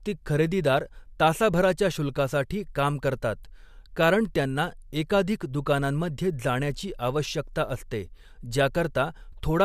खरेदीदार तासाभराच्या शुल्कासाठी काम करतात, कारण त्यांना एकाधिक दुकानांमध्ये जाण्याची आवश्यकता असते, ज्याकरता थोडा